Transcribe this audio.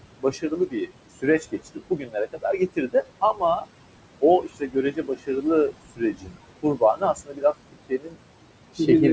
başarılı bir süreç geçirip bugünlere kadar getirdi. Ama o işte görece başarılı sürecin kurbanı aslında biraz Türkiye'nin